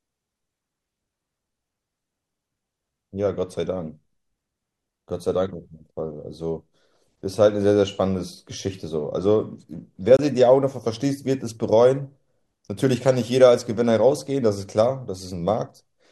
Ja, Gott sei Dank. Gott sei Dank auf jeden Fall. Also. Ist halt eine sehr, sehr spannende Geschichte so. Also, wer sich die Augen davor verschließt, wird es bereuen. Natürlich kann nicht jeder als Gewinner rausgehen, das ist klar, das ist ein Markt.